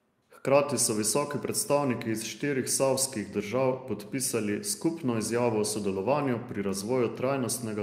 Hkrati so visoki predstavniki iz štirih savskih držav podpisali skupno izjavo o sodelovanju pri razvoju trajnostnega